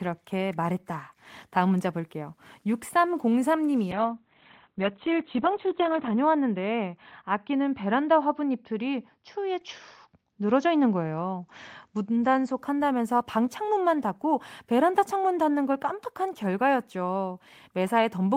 그렇게 말했다. 다음 문자 볼게요. 6303님이요. 며칠 지방 출장을 다녀왔는데 아끼는 베란다 화분잎들이 추위에 축 늘어져 있는 거예요. 문단속 한다면서 방 창문만 닫고 베란다 창문 닫는 걸 깜빡한 결과였죠. 매사에